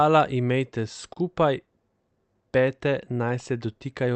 imejte skupaj, pete naj se dotikajo